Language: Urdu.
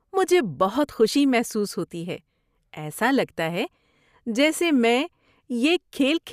مجھے بہت خوشی محسوس ہوتی ہے۔ ایسا لگتا ہے جیسے میں یہ کھیل